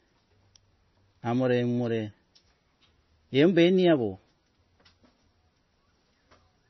amore umore eumbe eni awo